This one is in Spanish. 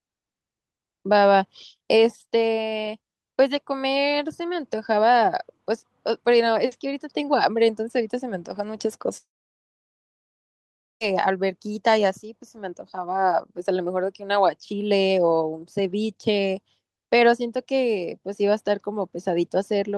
Va, va. Este, pues de comer se me antojaba, pues, o- pero no, es que ahorita tengo hambre, entonces ahorita se me antojan muchas cosas, que alberquita y así, pues se me antojaba, pues a lo mejor de que un aguachile o un ceviche, pero siento que pues iba a estar como pesadito hacerlo,